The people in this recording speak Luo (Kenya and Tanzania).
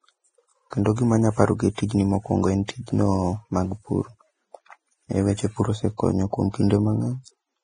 kendo gima anya paro gi e tijni en tijno mag pur. Weche pur ose konyo kuom kinde mang'eny.